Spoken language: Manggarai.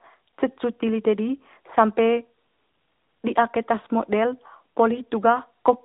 cecut di lite di sampe di'a keta's model poli hitu gah kokor